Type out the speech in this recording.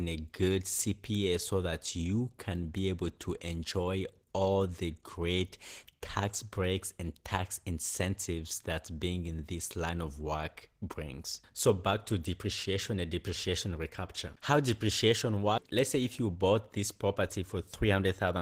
in a good CPA so that you can be able to enjoy all the great tax breaks and tax incentives that being in this line of work brings. So back to depreciation and depreciation recapture. How depreciation works, let's say if you bought this property for $300,000,